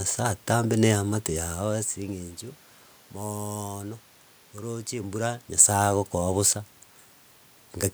ase atambe na eamate yago ase eng'encho, mooooono, oroche embura nyasae agokoa bosa, ngaki